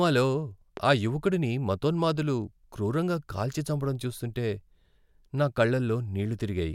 ఆ యువకుడిని మతోన్మాదులు క్రూరంగా కాల్చి చంపడం చూస్తుంటే నా కళ్లలో నీళ్లు తిరిగాయి.